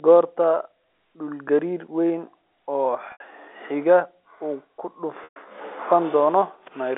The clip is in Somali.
goorta dhulgariir weyn oo xiga uu ku dhufan doono